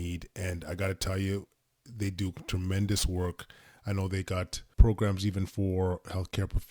need. And I got to tell you, they do tremendous work. I know they got programs even for healthcare